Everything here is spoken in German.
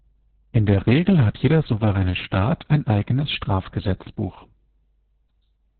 In der Regel hat jeder souveräne Staat ein eigenes Strafgesetzbuch.